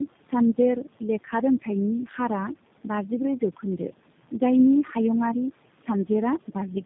सानजेर लेखारोंथायनि हारआ बाजिब्रै जौखोन्दो, जायनि हायुंआरि सानजेरआ बाजिगु।